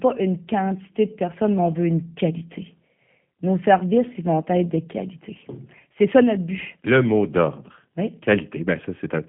pas une quantité de personnes, mais on veut une qualité. Nos services, ils vont être de qualité. C'est ça notre but. Le mot d'ordre. Qualité. Ben ça, c'est un